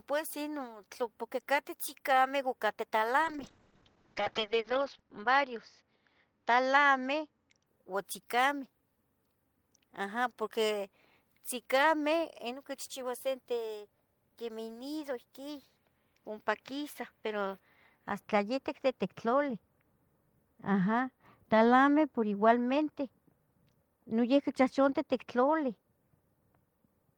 Porque cateh tzicameh uan cateh talameh. Cateh de dos varios, talameh uo tzicameh, ajam porque tzicameh inon quichehcheuah sente quemeh nido ihquin ompa quisah, pero tla yeteh yetec tlali ajam, talameh por igualmente, noyiuqui chachantoc ihtic tlali.